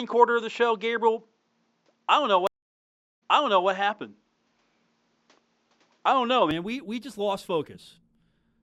quarter of the show, Gabriel, I don't know what happened. I don't know, man. We we just lost focus.